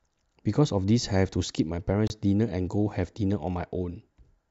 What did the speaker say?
because of this I have to skip my parent's dinner and go have dinner on my own